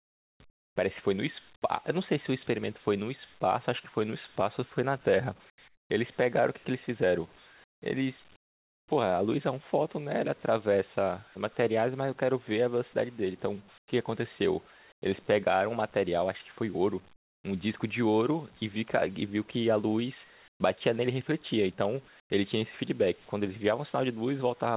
Parece que foi no espaço. Eu não sei se o experimento foi no espaço, acho que foi no espaço ou foi na Terra. Eles pegaram, o que que eles fizeram? Eles Porra, a luz é um fóton, né? Ele atravessa materiais, mas eu quero ver a velocidade dele. Então, o que aconteceu? Eles pegaram um material, acho que foi ouro, um disco de ouro, e, vi que e viu que a luz batia nele e refletia. Então, ele tinha esse feedback. Quando eles enviavam um sinal de luz, voltava